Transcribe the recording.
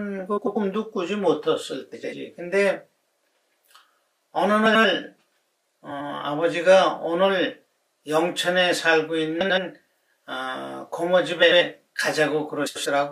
그 꿈도 꾸지 못했을 때지. 근데 어느 날 어, 아버지가 오늘 영천에 살고 있는 어, 고모 집에 가자고 그러시더라고.